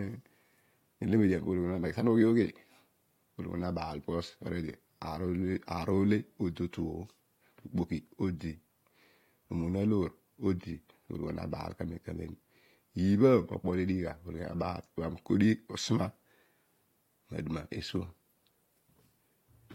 aroiy obho idi to otu obho teleni median. kesi kesi olo ana ughi ughi ologhi onuma na baal aar ole odi totuo. okpoki odi. omoon aloor odi ologhi oiy na baal kamem kaniem iibha pokpo lo nedighi gha ologhi ami nabaal ibha ami ukodi usuma niaduma esuo